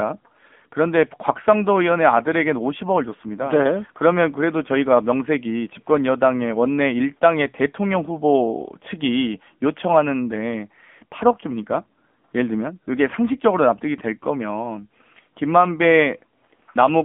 그런데 곽상도 의원의 아들에겐 50억을 줬습니다. 네. 그러면 그래도 저희가 명색이 집권 여당의 원내 일당의 대통령 후보 측이 요청하는데 8억 줍니까? 예를 들면 이게 상식적으로 납득이 될 거면 김만배 남욱